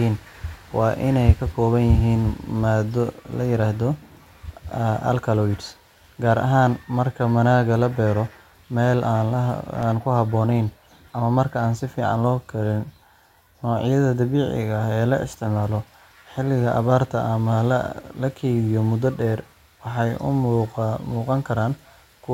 yihiin waa inay ka kooban yihiin maaddo la yiraahdo alkaloids, gaar ahaan marka managa la beero meel aan ku habboonayn, ama marka aan si fiican loo kariyin. Noocyada dabiiciga ah ee la isticmaalo xilliga abaarta ama la kaydiyo muddo dheer waxay u muuqan karaan kuwo